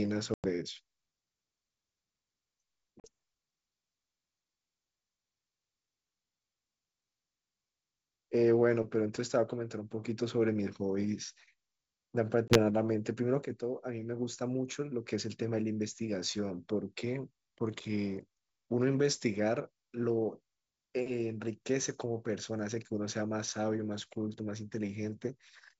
opinas sobre eso. Eh, bueno, pero entonces te voy a comentar un poquito sobre mis hobbies. Dan para entrenar la mente. Primero que todo, a mí me gusta mucho lo que es el tema de la investigación. ¿Por qué? Porque uno investigar lo eh, enriquece como persona, hace que uno sea más sabio, más culto, más inteligente,